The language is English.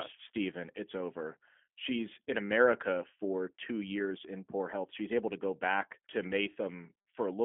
oh, Stephen. It's over. She's in America for two years in poor health. She's able to go back to Maytham for a little